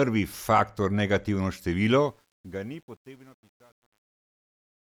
prvi faktor negativno število, ga ni potrebno pisati v oklepaju.